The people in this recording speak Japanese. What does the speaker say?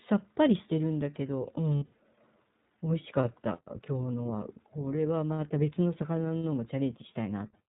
さっぱりしてるんだけど、うん、美味しかった、今日のは。これはまた別の魚のもチャレンジしたいな